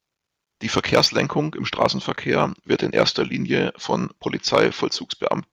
Die Verkehrslenkung im Straßenverkehr wird in erster Linie von Polizeivollzugsbeamten